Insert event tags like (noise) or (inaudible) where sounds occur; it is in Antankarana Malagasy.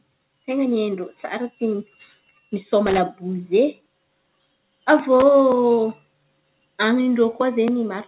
ten̈a ny hain-drô tsara (hesitation) misôma laboly zen̈y. Avô hanin-drô koa ze maro